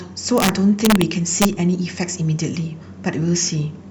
so I don't think we can see any effects immediately but we'll see